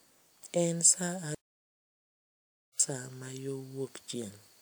En saa saa ma yo wuokchieng'